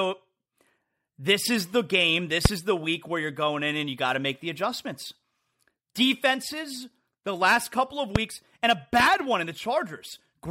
the this is the game. This is the week where you're going in and you got to make the adjustments. Defenses the last couple of weeks and a bad one in the Chargers.